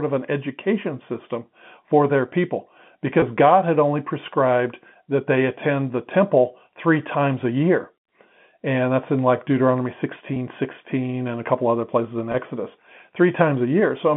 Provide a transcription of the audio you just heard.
of an education system for their people because God had only prescribed that they attend the temple three times a year and that's in like Deuteronomy 16, 16, and a couple other places in Exodus, three times a year. So